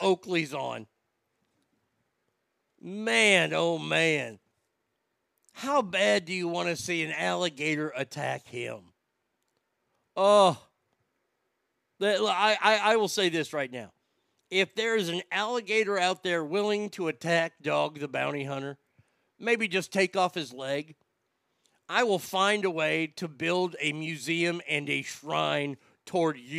Oakley's on. Man, oh man. How bad do you want to see an alligator attack him? Oh, I, I, will say this right now. If there is an alligator out there willing to attack Dog the Bounty Hunter, maybe just take off his leg I will find a way to build a museum and a shrine toward